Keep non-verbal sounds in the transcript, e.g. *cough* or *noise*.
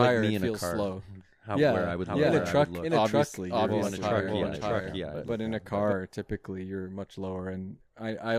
higher, like it feels slow. *laughs* how yeah, where I would look. In a truck, obviously, you're well, much in a higher. truck. Yeah, I'd look down, but but in a car, typically you're much lower. And I I